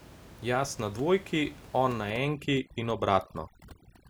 Jaz na dvojki, on na enki in obratno.